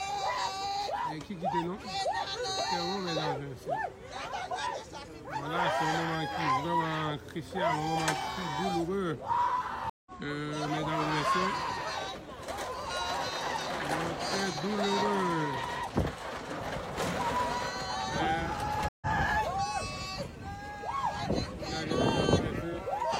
é, que que tem não? C'est vous, mesdames. voilà c'est un moment qui est vraiment crucial un moment très douloureux euh, mesdames et messieurs très douloureux